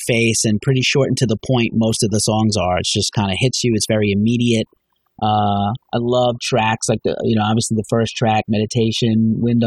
face and pretty short and to the point most of the songs are. It just kind of hits you, it's very immediate. Uh, I love tracks like the, you know, obviously the first track, Meditation, Wind